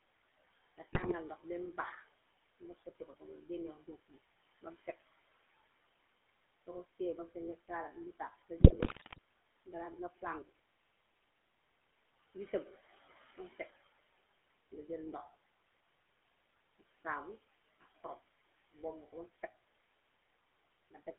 Nga tàngal ndox bem bax, nga sotti ko fa ne génne dunq yi bam set. Soo ko kii yee bam set wecc nga taal mu tàkk nga jël, nga daad, nga flam ko, wisam ko bam set, nga jël ndox ak saabu ak xorom, bombu ko bam set, nga dagat